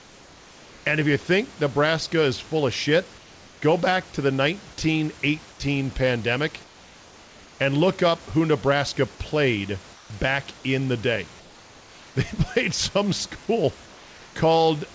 And if you think Nebraska is full of shit, Go back to the 1918 pandemic and look up who Nebraska played back in the day. They played some school called